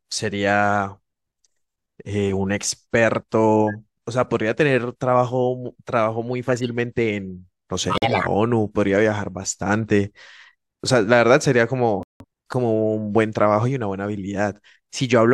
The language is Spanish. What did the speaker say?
sería eh, un experto, o sea, podría tener trabajo, mu- trabajo muy fácilmente en, no sé, ONU, podría viajar bastante, O sea, la verdad sería como, como un buen trabajo y una buena habilidad. Si yo hablo